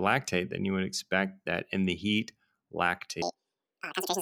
lactate, then you would expect that in the heat, lactate uh, concentrations